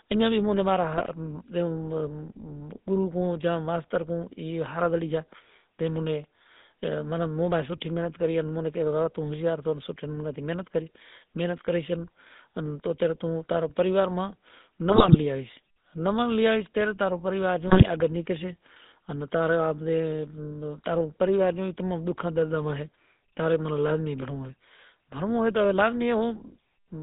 اینجا بھی مونے مارا ھا تے ام ام گُرو کہو کی ماستر کہو کی ای ھاڑا دریجا تے مونے منما سوٹھی محنت کرین اے مونے کہےگار تو ھوشیار تو سوٹھے میں نے محنت کری ، محنت کریشن ان توں تار توں پریوار مانوا لئی آئیش نمن لئی آئیش تو تار پریوار جوں آ نی کرشے ان تارے اپڑے تاروں پریوار ایو دکھ درد ما ھے تارے کہے لازمی بھنڑو ھے بھنڑو تہ مے لازمی ھوں